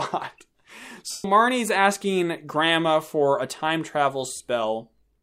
want. So Marnie's asking Grandma for a time travel spell.